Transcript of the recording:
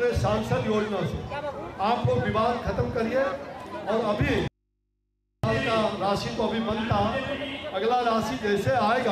सांसद योजना से आपको विवाद खत्म करिए और अभी साल का राशि तो अभी बनता अगला राशि जैसे आएगा